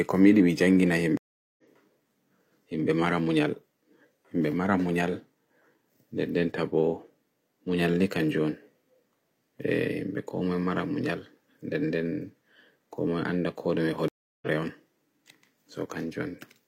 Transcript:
ko mi yiɗi mi jangina himɓe mara munyam nɗen nɗen ta ɓo ko moi anɗa koɗime hoɗɗi roore on.